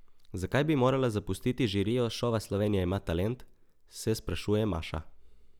Zakaj bi morala zapustiti žirijo šova Slovenija ima talent, se sprašuje Maša.